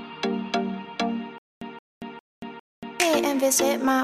Come here and visit my